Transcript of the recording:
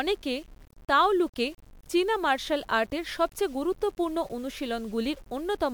অনেকে তাওলুকে চীনা মার্শাল আর্টের সবচেয়ে গুরুত্বপূর্ণ অনুশীলনগুলির অন্যতম